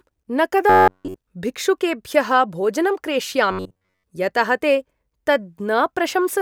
न कदापि भिक्षुकेभ्यः भोजनं क्रेष्यामि, यतः ते तत् न प्रशंसन्ति।